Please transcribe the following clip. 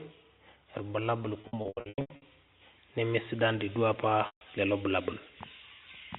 irbulabl kumok, nesidan lelo bulabol.